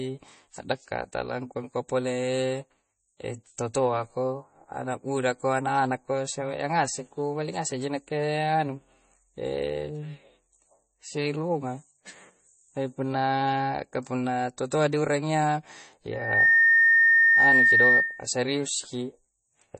addakka talangkua pole e tutoako, anak mudako, ana'-ana'kko, iyyangase' kubali ngase' ji nakke anu, sirurungang. E punna, ka punna tutoa diuarang iyya, yaa anu ki do, a serius ki